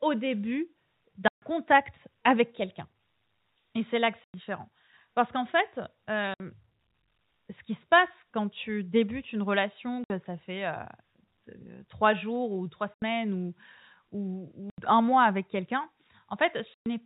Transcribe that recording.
au début d'un contact avec quelqu'un. Et c'est là que c'est différent. Parce qu'en fait, euh, ce qui se passe quand tu débutes une relation, que ça fait euh, euh, trois jours ou trois semaines ou, un mois avec quelqu'un, en fait, ce n'est